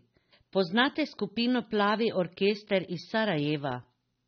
Poznate skupino Plavi orkester iz Sarajeva?